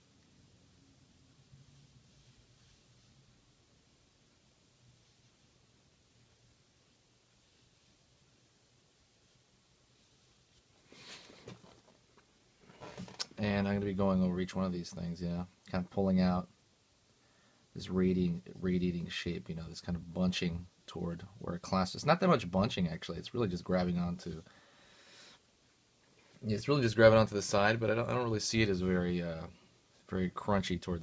And I'm going to be going over each one of these things, you know, kind of pulling out this radiating, radiating shape, you know, this kind of bunching toward where it clasps. It's not that much bunching, actually. It's really just grabbing onto it's really just grabbing onto the side, but I don't, I don't really see it as very, uh, very crunchy toward